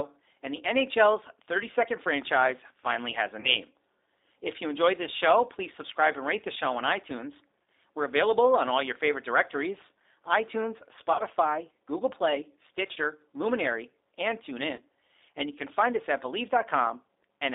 and the NHL's 32nd franchise finally has a name. If you enjoyed this show, please subscribe and rate the show on iTunes. We're available on all your favorite directories iTunes, Spotify, Google Play, Stitcher, Luminary, and TuneIn. And you can find us at Believe.com and